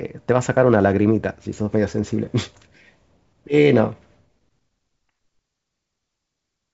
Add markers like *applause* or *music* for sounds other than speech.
que te va a sacar una lagrimita si sos medio sensible. *laughs* Y no.